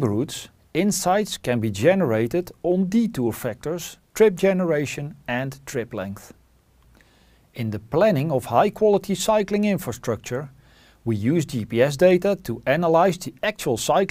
neighborhoods, insights can be generated on detour factors trip generation and trip length. In the planning of high-quality cycling infrastructure, we use GPS data to analyze the actual cycling